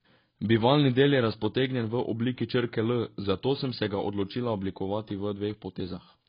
Bivalni del je razpotegnjen v obliki črke L, zato sem se ga odločila oblikovati v dveh potezah.